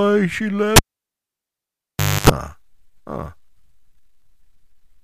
why she left Huh. Huh.